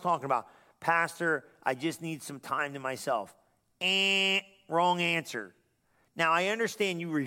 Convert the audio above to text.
talking about, Pastor, I just need some time to myself. Eh, wrong answer. Now, I understand you